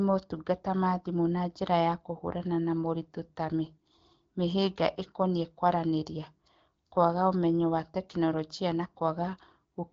motungata ma thimũ na njĩra ya kũhũrana na moritũ ta mĩhinga ĩkoniĩ kwaranĩria, kwaga ũmenyo wa tekinoronjĩ, na kwaga